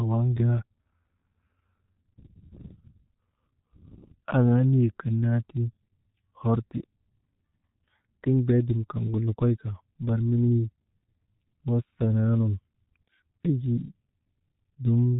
waŋ jaa aŋaa niyek kan naa ti horti, tiŋ beedum kaŋgu lokoyka bar menii, wasa naanun enjii dum